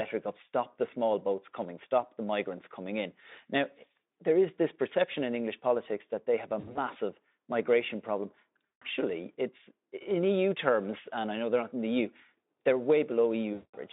rhetoric of stop the small boats coming, stop the migrants coming in. Now, there is this perception in English politics that they have a massive migration problem. Actually, it's in EU terms, and I know they're not in the EU, they're way below EU average.